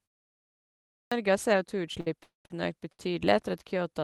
Norge har CO2-utslippene økt betydelig etter at